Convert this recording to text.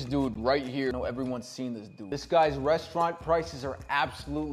dude right here. I know everyone's seen this dude. This guy's restaurant prices are absolutely